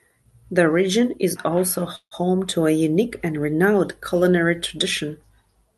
The region is also home to a unique and renowned culinary tradition.